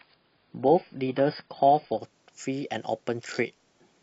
both leaders called for free and open trade